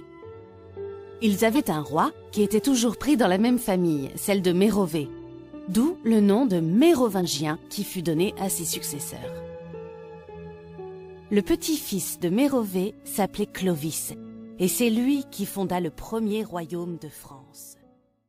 Ils avaient un roi qui était toujours pris dans la même famille, celle de Mérové, d'où le nom de Mérovingien qui fut donné à ses successeurs. Le petit-fils de Mérové s'appelait Clovis, et c'est lui qui fonda le premier royaume de France.